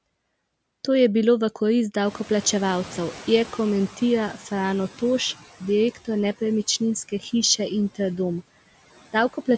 To je bilo v korist davkoplačevalcev, je komentira Frano Toš, direktor nepremičninske hiše Interdom: